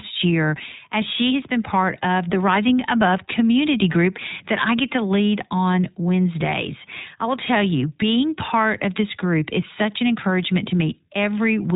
year as she has been part of the Rising Above community group that I get to lead on Wednesdays. I will tell you, being part of this group is such an encouragement to me every